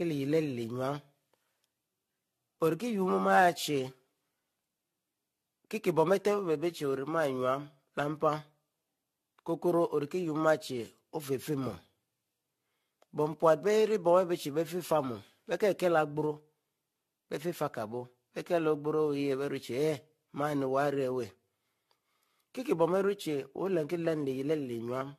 olenkie-lehylele enue, orie yuoieh oyumuichie, kiebo bietebbei chie orie mur anue ikokro enue orikie yuro mur ichie ofiefieh mou, bon pute bieribon abiebefirmu biekieleh ogboro biefikieh aboo-biekieleleh ogboro biefikie boo, biechie haieh wuhrri abieewu kiebon beyuru chie wuolenkie lernu- lyieh leh enwe